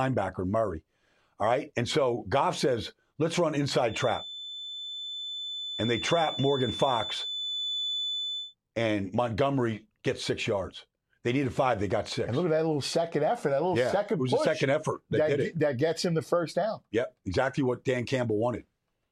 linebacker, Murray. All right, and so Goff says, "Let's run inside trap," and they trap Morgan Fox, and Montgomery gets six yards. They needed five. They got six. And look at that little second effort. That little yeah, second. It was push a second effort that, that, that gets him the first down. Yep, exactly what Dan Campbell wanted